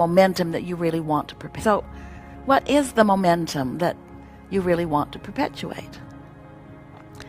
momentum that you really want to perpetuate. So, what is the momentum that you really want to perpetuate?